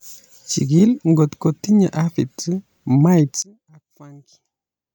Jikil ngotkotinye aphids, mites ak fungi